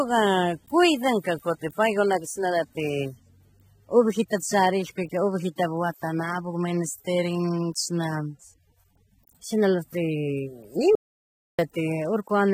cuidanka, kutin paikunaka shinalatik ovejitata charikpika, ovejitapuk watanapuk menesteren, chishna shinalatik ima chaytik urku